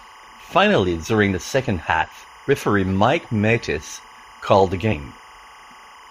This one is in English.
Finally, during the second half, referee Mike Mathis called the game.